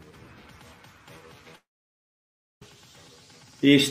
Este